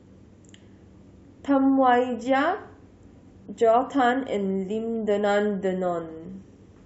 Tam Wai Jia Joel Tan and Lim Denan Denon